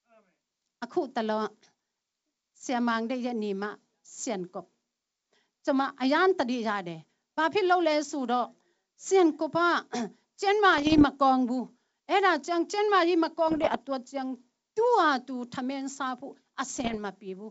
အခုတလောဆရာမန်တဲ့ရဲ့နေမဆန်ကောကျမအယံတတိရတယ်ဘာဖြစ်လို့လဲဆိုတော့ဆန်ကောပါကျန်မကြီးမကောင်ဘူးအဲ့ဒါကျန်ကျန်မကြီးမကောင်တဲ့အတွက်ကျန်သူ့ဟာသူထမင်းစားဖို့အစင်မပြေဘူး